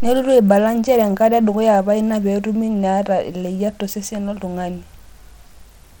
Neplotu aibala njere enkata edukuya apa ina peetumi nena leyiat tosesen lolntung'ani